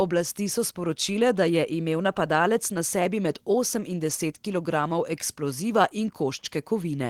oblasti so sporočile, da je imel napadalec na sebi med osem in deset kilogramov eksploziva in koščke kovine.